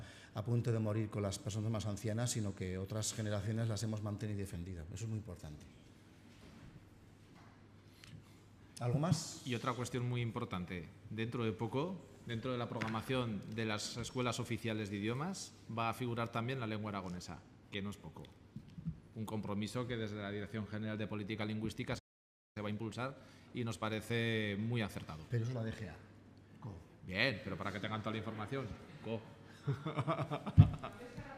a punto de morir con las personas más ancianas, sino que otras generaciones las hemos mantenido y defendido. Eso es muy importante. ¿Algo más? Y otra cuestión muy importante. Dentro de poco, dentro de la programación de las escuelas oficiales de idiomas, va a figurar también la lengua aragonesa, que no es poco. Un compromiso que desde la Dirección General de Política Lingüística se va a impulsar y nos parece muy acertado. Pero eso es la DGA. Bien, pero para que tengan toda la información. Co.